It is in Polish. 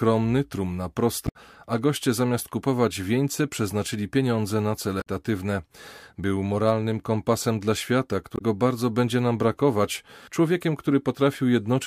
skromny, trumna prosta, a goście zamiast kupować wieńce przeznaczyli pieniądze na cele charytatywne. Był moralnym kompasem dla świata, którego bardzo będzie nam brakować, człowiekiem, który potrafił jednoczyć